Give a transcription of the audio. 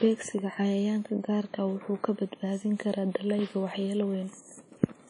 Beegsiga cayayaanka gaarka ah wuxuu ka badbaadin karaa dalagyada waxyeello weyn.